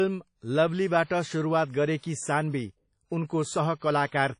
film लवलीबाट सुरुवात गरेकी सान्वी उनको सहकलाकार